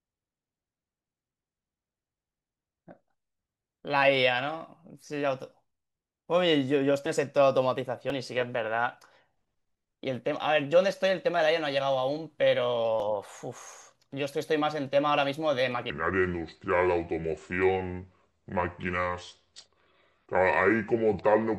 La IA, ¿no? Sí, auto- Oye, yo, yo estoy en el sector de automatización y sí que es verdad Y el tema, a ver, yo donde estoy el tema del aire no ha llegado aún, pero uf, yo estoy, estoy más en tema ahora mismo de maquinaria industrial, automoción, máquinas. Claro, ahí como tal no